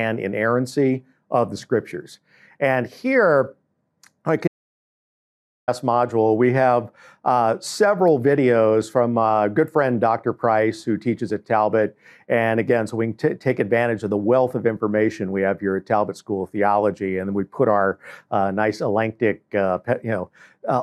and inerrancy of the scriptures. And here, like, uh, last module, we have uh, several videos from a uh, good friend Dr. Price, who teaches at Talbot. And again, so we can take advantage of the wealth of information we have here at Talbot School of Theology. And then we put our uh, nice elenctic, uh, you know,